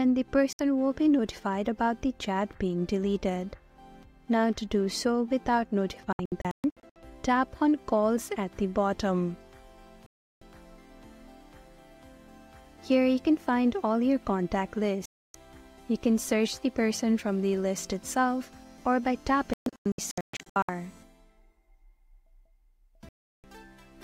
then the person will be notified about the chat being deleted. Now to do so without notifying them, tap on calls at the bottom. Here you can find all your contact list. You can search the person from the list itself or by tapping on the search bar.